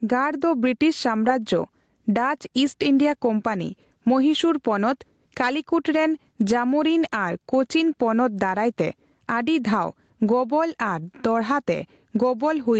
ᱜᱟᱲ ᱫᱚ ᱵᱨᱤᱴᱤᱥ ᱥᱟᱢᱨᱟᱡᱽ, Dutch East India company, Mysore ᱯᱚᱱᱚᱛ, ᱠᱟᱞᱤᱠᱚᱴ ᱨᱮᱱ ᱡᱟᱢᱳᱨᱤᱱ ᱟᱨ ᱠᱳᱪᱤᱱ ᱯᱚᱱᱚᱛ ᱫᱟᱨᱟᱭᱛᱮ ᱟᱹᱰᱤ ᱫᱷᱟᱣ ᱜᱚᱵᱚᱞ ᱟᱨ ᱫᱚᱦᱲᱟᱛᱮ ᱜᱚᱵᱚᱞ ᱦᱩᱭ